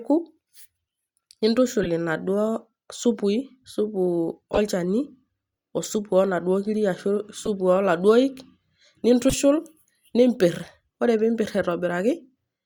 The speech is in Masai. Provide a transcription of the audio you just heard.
eeku , nintushul inaduoo supui, supu olchani ,osupu oonaduoo kiri arashu supu oladuoo oik , nintushul, nimpir, ore pimpir aitobiraki